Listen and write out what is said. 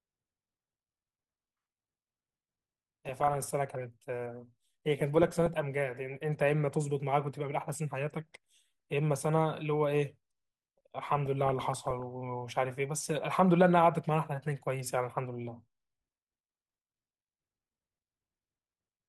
هي فعلا السنه كانت آه، هي كانت بقول لك سنه امجاد يعني انت يا اما تظبط معاك وتبقى من احلى سنين حياتك يا اما سنه اللي هو ايه الحمد لله على اللي حصل ومش عارف ايه بس الحمد لله انها قعدت معانا احنا الاثنين كويس يعني الحمد لله